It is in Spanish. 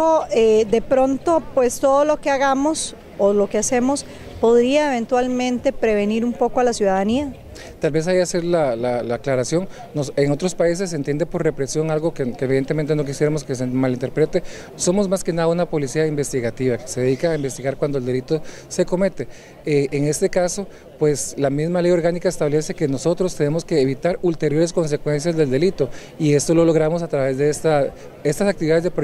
eh, de pronto, pues todo lo que hagamos o lo que hacemos podría eventualmente prevenir un poco a la ciudadanía. Tal vez hay que hacer la, aclaración. en otros países se entiende por represión algo que, evidentemente no quisiéramos que se malinterprete. Somos más que nada una policía investigativa que se dedica a investigar cuando el delito se comete. Eh, en este caso, pues la misma ley orgánica establece que nosotros tenemos que evitar ulteriores consecuencias del delito y esto lo logramos a través de esta, estas actividades de